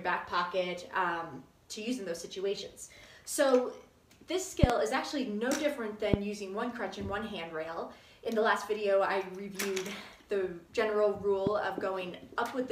back pocket um, to use in those situations. So this skill is actually no different than using one crutch and one handrail. In the last video, I reviewed the general rule of going up with the